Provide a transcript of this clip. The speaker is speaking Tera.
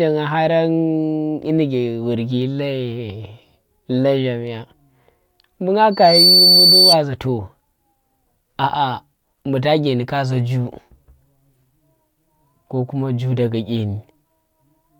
nga harang dyi nike vurki la- la- lazham ya, mbu nga kari mbu duk wa za toh aa mbu ta dyenee ka za juu ko kuma juu da ga dyenee,